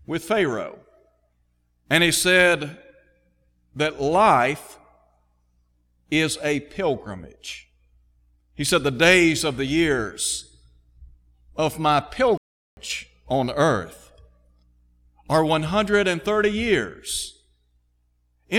with Pharaoh. And he said, that life is a pilgrimage. He said, The days of the years of my pilgrimage on earth are 130 years.